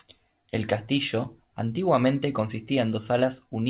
El castillo antiguamente consistía en dos alas